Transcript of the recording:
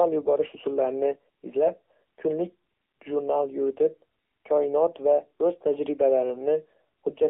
yuborish usullarini izlab, kunlik jurnal yuritib, koinot va o‘z tajribalarimni